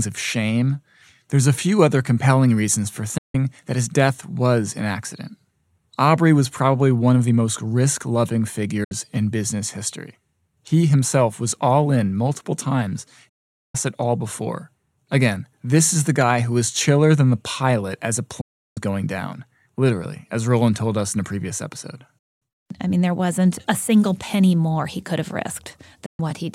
of shame, there's a few other compelling reasons for thinking that his death was an accident. Aubrey was probably one of the most risk loving figures in business history. He himself was all in multiple times, lost it all before. Again, this is the guy who was chiller than the pilot as a plane going down, literally, as Rowland told us in a previous episode. I mean, there wasn't a single penny more he could have risked what he